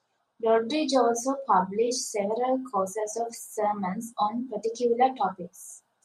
Doddridge also published several courses of sermons on particular topics.